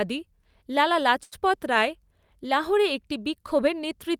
লালা লাজপত রায় লাহোরে একটি বিক্ষোভের নেতৃত্ব